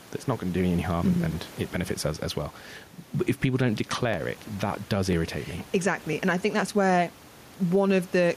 that's not going to do any harm mm-hmm. and it benefits us as well. But if people don't declare it, that does irritate me. Exactly. And I think that's where one of the